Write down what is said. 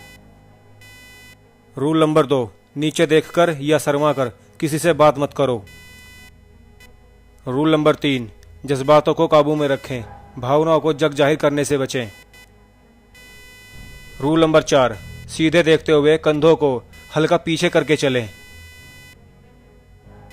rule number दो नीचे देखकर या शर्मा कर किसी से बात मत करो रूल नंबर तीन जज्बातों को काबू में रखें भावनाओं को जग जाहिर करने से बचें रूल नंबर चार सीधे देखते हुए कंधों को हल्का पीछे करके चलें